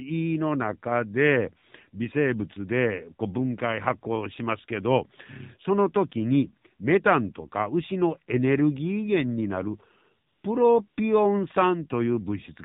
E の中で微生物でこう分解発酵しますけどその時にメタンとか牛のエネルギー源になるプロピオン酸という物質